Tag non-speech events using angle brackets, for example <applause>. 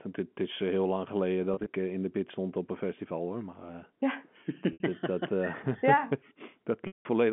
Het, is heel lang geleden dat ik in de pit stond op een festival hoor, maar ja. <laughs> dat, dat, ja. <laughs> dat volledig